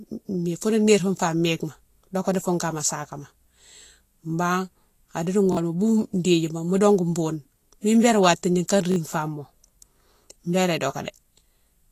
mike, foune nire foune fa mikema donkéni foune kama sakama, banne adi gholma bou didjilma mo dongou boune mine birane watédji ka rine famo bélé doké dé,